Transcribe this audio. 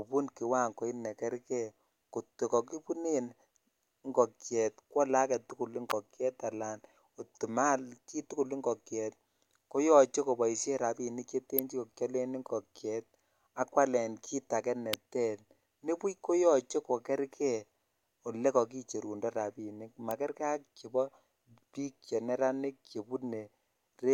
kobun kiwangoit nekergee kotokakobunen ngokiet koale age tugul ngokiet anan kotomaal chitugul ngokiet koyache koboisien rabinik cheten chikakiyalen ngokiet akwal kiit age neter nibuch koyache kokergee olikakicherundo rabinik makergee ak chebo biik che neranik chebune